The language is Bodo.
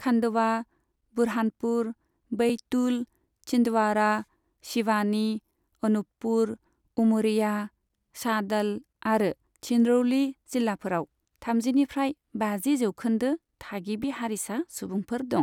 खान्डवा, बुरहानपुर, बैतुल, छिन्दवाड़ा, सिवानी, अनूपपुर, उमरिया, शाहड'ल आरो सिंरौली जिल्लाफोराव थामजिनिफ्राय बाजि जौखोन्दो थागिबि हारिसा सुबुंफोर दं।